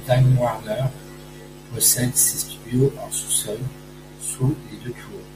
Time Warner possède ses studios en sous-sol, sous les deux tours.